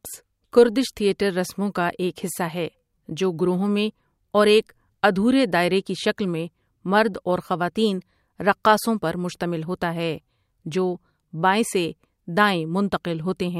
کردش theatre رسموں کا ایک حصہ ہے جو گروہوں میں اور ایک ادھورے دائرے کی شکل میں مرد اور خواتین رقاصوں پر مشتمل ہوتا ہے جو بائیں سے دائیں منتقل ہوتے